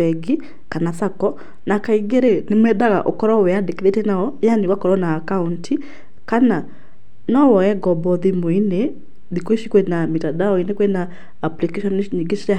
bengĩ kana sacco na kaĩngĩ rĩ nĩmendaga ũkorwo wĩyandĩkithĩtie nao yaani ũgakorwo na account kana no woye ngombo thĩmũiñi, thĩkũ ici kwĩna mĩtandaoinĩ kwĩna applications nyĩngĩ